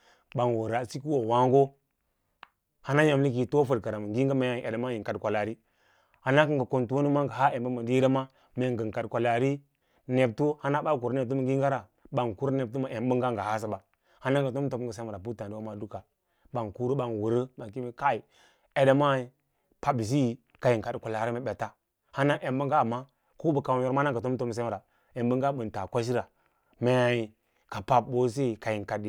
Ban wara si koowaigo hanayam n iyi too fadkara ma ngange mee eda maa yin ad kwalaari hana ka nga kon tome nja has emba ma diira ma mee ngan kwalaari nebto hansa baa kura nebto ma ngiiga ra ban kura nebro ma embanga nga nga semra a puttadiwa maa duka ban kura ban wara a kemkai edam ai pabbisi kayin kad kwalaari mabets hana embangya ma kau yorma hana nga tom tom sem a kaba tas kwasira a ke pabbose kayimkadlakwalaari